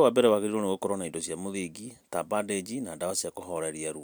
wa mbere wagĩrĩirwo gũkorwo na indo cia mũthingi ta bandĩnji na dawa cia kũhoreria